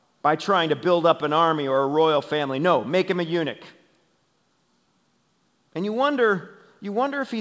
by trying to build up an army or a royal family. No, make him a eunuch. And you wonder, you wonder if he's